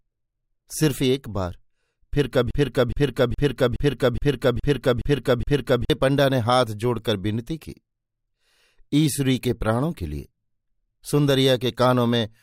सिर्फ एक बार फिर कभी पंडा ने हाथ जोड़कर विनती की ईश्वरी के प्राणों के लिए सुंदरिया के कानों में